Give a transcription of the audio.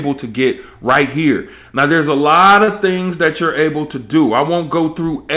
to get right here. Now, there's a lot of things that you're able to do. I won't go through